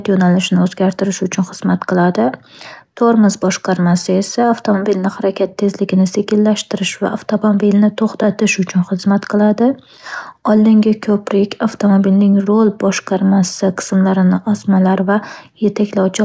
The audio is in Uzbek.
yo'nalishini o'zgartirish uchun xizmat qiladi. Tormoz boshqarmasi esa avtomobilni harakat tezligini sekinlashtirish va avtomobilni to'xtatish uchun xizmat qiladi. Oldingi ko'prik avtomobilning rol boshqarmasini qismlarini osmalar va yetaklovchi